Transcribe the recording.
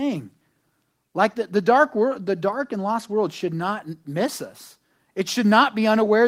thing. Like the, the, dark, world, the dark and lost world should not miss us. It should not be unaware